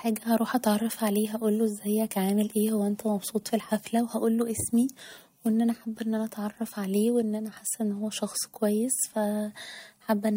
حاجة هروح أتعرف عليه هقوله ازيك عامل ايه هو انت مبسوط في الحفلة و هقوله اسمي و إن أنا حابة أن أنا أتعرف عليه و إن أنا حاسه انه هو شخص كويس ف حابة